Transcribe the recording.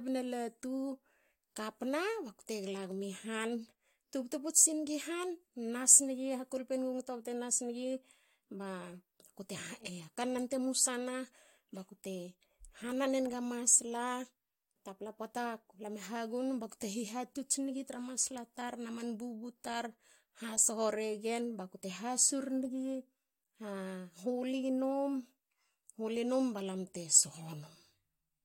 bnalatu. kapna bakte gla gmi han. tubtu puts singi han, nas ngi bakute. ba kanan te musa na baku te hihatots ngi tra masla tar, man bubu tar. ha sho regen baku te hasur ngi. ha huli num. huli num balam te sho num.